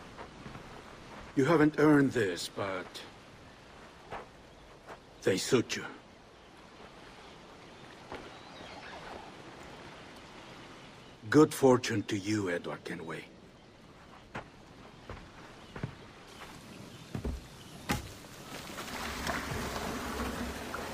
You haven't earned this, but... They suit you. Good fortune to you, Edward Kenway.